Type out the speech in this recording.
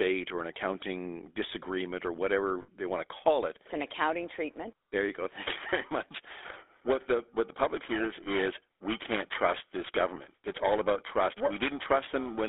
debate or an accounting disagreement or whatever they want to call it. It's an accounting treatment. There you go. Thank you very much what the what the public hears is we can't trust this government. It's all about trust. Well, we didn't trust them when